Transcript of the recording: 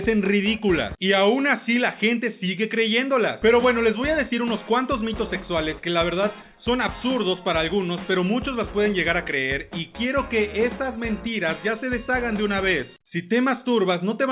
parecen ridículas. Y aún así la gente sigue creyéndolas. Pero bueno, les voy a decir unos cuantos mitos sexuales que la verdad son absurdos para algunos, pero muchos las pueden llegar a creer. Y quiero que esas mentiras ya se deshagan de una vez. Si te turbas, no te